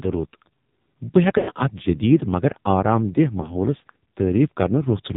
رُت۔ بہٕ ہیکہٕ نہٕ اتھ جدید مگر آرام دہ ماحولس تعریف کرنہ رُس